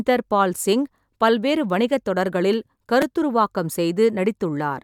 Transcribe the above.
இந்தர்பால் சிங் பல்வேறு வணிகத் தொடர்களில் கருத்துருவாக்கம் செய்து நடித்துள்ளார்.